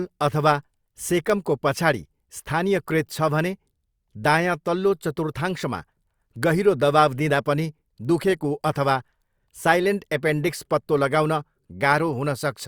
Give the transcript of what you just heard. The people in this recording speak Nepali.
अथवा सेकमको पछाडि स्थानीयकृत छ भने, दायाँ तल्लो चतुर्थांशमा गहिरो दबाउ दिँदा पनि दुखेको अथवा साइलेन्ट एपेन्डिक्स पत्तो लगाउन गाह्रो हुन सक्छ।